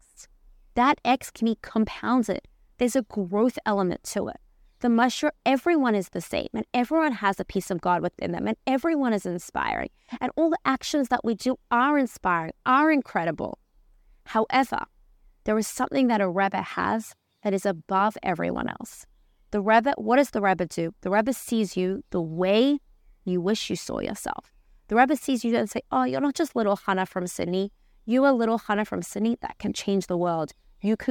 That X can be compounded. There's a growth element to it. The Moshe, everyone is the same, and everyone has a piece of God within them, and everyone is inspiring. And all the actions that we do are inspiring, are incredible. However, there is something that a Rebbe has that is above everyone else. The Rebbe, what does the Rebbe do? The Rebbe sees you the way you wish you saw yourself. The Rebbe sees you and say, oh, you're not just little Hannah from Sydney. You are little Hannah from Sydney that can change the world. You can